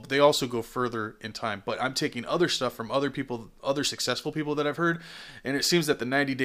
but they also go further in time. But I'm taking other stuff from other people, other successful people that I've heard, and it seems that the 90 day